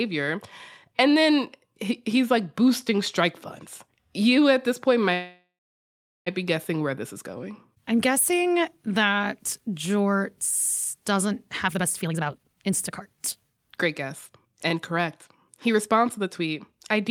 behavior. And then he, he's like boosting strike funds. You at this point might be guessing where this is going. I'm guessing that Jorts doesn't have the best feelings about Instacart. Great guess. And correct. He responds to the tweet